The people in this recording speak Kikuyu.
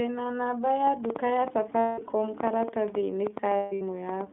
Ndĩ na namba ya nduka ya Safaricom karatathi-inĩ ka thimũ yakwa.